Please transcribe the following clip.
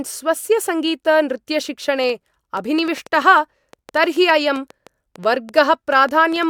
स्वस्य सङ्गीतनृत्यशिक्षणे अभिनिविष्टः तर्हि अयं वर्गः प्राधान्यम्